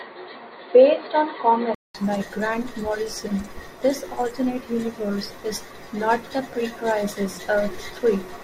Based on comments by Grant Morrison, this alternate universe is not the pre-Crisis Earth-Three.